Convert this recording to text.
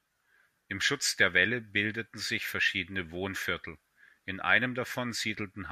Im Schutze der Wälle bildeten sich verschiedene „Wohnviertel“; in einem davon siedelten